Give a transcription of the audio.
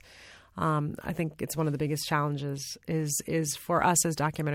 um, I think, it's one of the biggest challenges is is for us as documentary